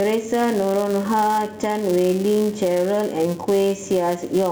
Theresa Noronha Chan Wei Ling Cheryl and Koeh Sia Yong